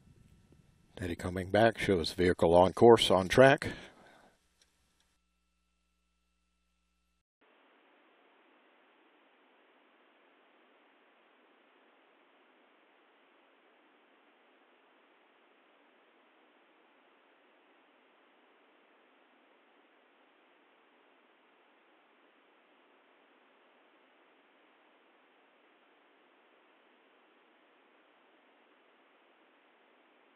Daddy coming back shows vehicle on course, on track.